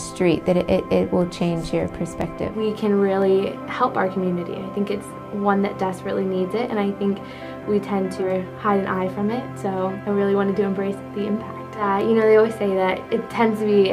street, that it, it, it will change your perspective. We can really help our community. I think it's one that desperately needs it, and I think we tend to hide an eye from it, so I really wanted to embrace the impact. Uh, you know, they always say that it tends to be